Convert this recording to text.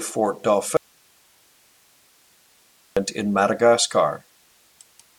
Fort-Dauphin, in Madagascar.